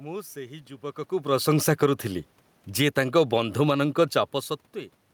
ମୁଁ ସେହି ଯୁବକକୁ ପ୍ରଶଂସା କରୁଥିଲି, ଯିଏ ତାଙ୍କ ବନ୍ଧୁମାନଙ୍କ ଚାପ ସତ୍ତ୍ୱେ,